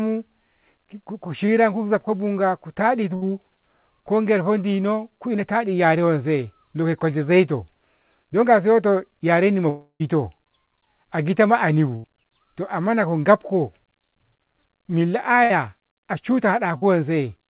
'yamu k- ku hiranku zabko bunga ku taɗitku ko gyarfo dani ku ina tadi ki yare wanse doku kwalshe zaiti. Yogasoto yarenima bo'eto a gitama anibu amma nako gabko milla aya a shuta hadaku wanse